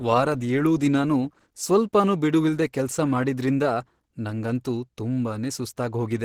ವಾರದ್ ಏಳೂ ದಿನನೂ ಸ್ವಲ್ಪನೂ ಬಿಡುವಿಲ್ದೇ ಕೆಲ್ಸ ಮಾಡಿದ್ರಿಂದ ನಂಗಂತೂ ತುಂಬಾನೇ ಸುಸ್ತಾಗ್ಹೋಗಿದೆ.